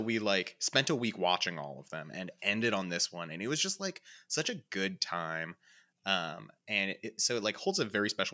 we like spent a week watching all of them and ended on this one. And it was just like such a good time. Um, and it, so it like holds a very special